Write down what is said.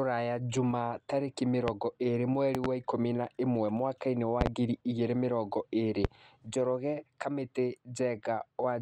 Ruraya Jumaa tarĩki mĩrongo ĩrĩ mweri wa ikũmi na ĩmwe mwakainĩ wa ngiri igĩrĩ na mĩrongo ĩrĩ Njoroge, Kamiti, Njenga,